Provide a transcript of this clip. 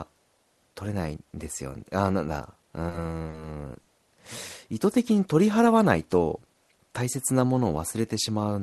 取れないんですよあなんだうん意図的に取り払わないと大切なものを忘れてしまう